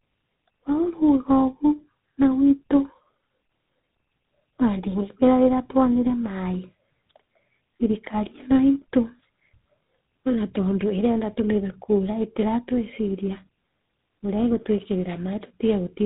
weo ũgaga ũgu na gwitũ ona ndĩngĩkwĩra rĩrĩa twonire maĩ, thirikari ĩno itũ ona tondũ ĩrenda tũmĩhe kũra ĩ, ĩtĩratwĩciria ũrĩa ĩgũtwĩkĩra maĩ tũtige gũtinda